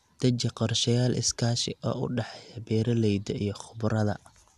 Deji qorshayaal iskaashi oo u dhexeeya beeralayda iyo khubarada.